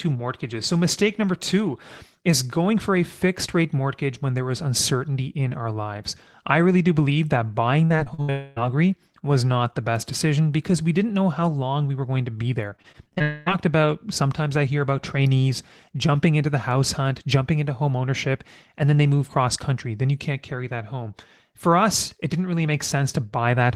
to mortgages. So, mistake number two is going for a fixed rate mortgage when there was uncertainty in our lives. I really do believe that buying that home Calgary was not the best decision because we didn't know how long we were going to be there. And talked about sometimes I hear about trainees jumping into the house hunt, jumping into home ownership, and then they move cross country. Then you can't carry that home. For us, it didn't really make sense to buy that